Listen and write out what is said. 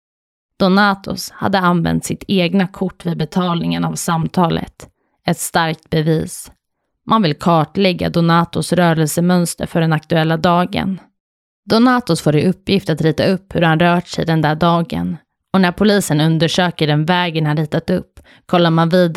Donatos hade använt sitt egna kort vid betalningen av samtalet. Ett starkt bevis. Man vill kartlägga Donatos rörelsemönster för den aktuella dagen. Donatos får i uppgift att rita upp hur han rört sig den där dagen. Och när polisen undersöker den vägen han ritat upp kollar man vidare